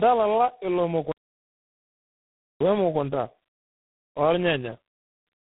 Ntalama ilo mukunta we mukunta oo irnyanya.